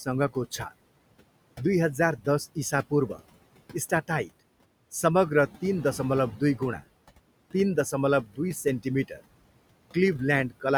छाप, दुई हजार दस इसापूर्व, स्टाटाइट, समग्र तिन दसमलव दुई गुणा, तिन दसमलव दुई सेन्टिमिटर, क्लिभल्यान्ड कला